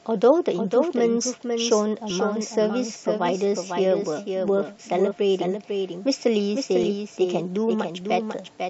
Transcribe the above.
although the improvements shown among service providers here were worth celebrating Mister lee said they can do much better